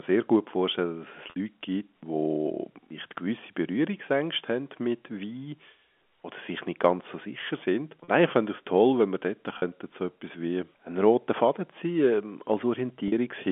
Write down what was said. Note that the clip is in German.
sehr gut vorstellen, dass es Leute gibt, die nicht gewisse Berührungsängste haben mit Wein oder sich nicht ganz so sicher sind. Und eigentlich fände ich es toll, wenn wir dort so etwas wie einen roten Faden ziehen ähm, als Orientierungshilfe